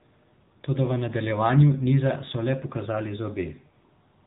Toda v nadaljevanju niza so le pokazali zobe.